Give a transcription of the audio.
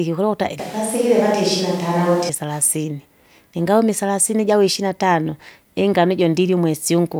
ukulota iliplastiki livati ishina tano au vati isalasini, ningaume isalasini iji au ishina tano, ingano ijo ndilye umwesi unguke,